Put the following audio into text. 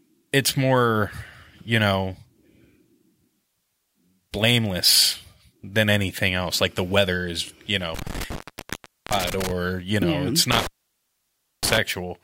it's more you know blameless than anything else. Like the weather is, you know, or you know, mm. it's not homosexual.